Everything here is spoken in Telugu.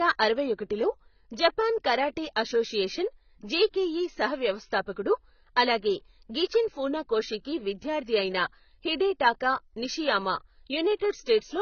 అరవై ఒకటిలో, జపాన్ కరాటే అసోసియేషన్, జేకేఎ సహ వ్యవస్థాపకుడు, అలాగే గిచిన్ ఫునాకోషికి విద్యార్థి అయిన హిడేటాకా నిషియామా యునైటెడ్ స్టేట్స్లో